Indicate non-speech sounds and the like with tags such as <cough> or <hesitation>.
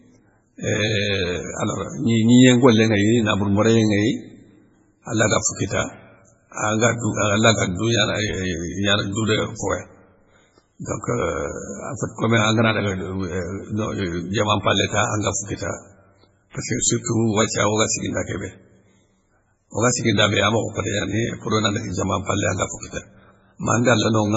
éeeeuh, alors gni gnigné ngolé nŋéy, nabour méréyé nŋéy, alaga fo kita, anga dou alaga dougnana éeuuh gnana douda foya donc afétti komi an ngana daga <hesitation> diaman mpalé ta, anga fo kita pésskeu sirtou wathie oga siguinda kébé, oga siguinda bé amokho nkhoté gnani, pouro nandaga diaman mpalé anga fo kita, man ndala nonŋa